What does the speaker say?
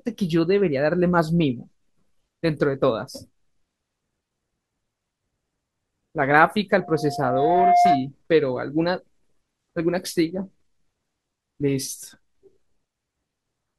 que yo debería darle más mimo dentro de todas? La gráfica, el procesador, sí, pero alguna, alguna que se diga, listo.